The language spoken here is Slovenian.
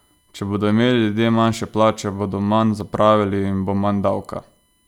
Če bodo imeli ljudje manjše plače bodo manj zapravili in bo maj davka!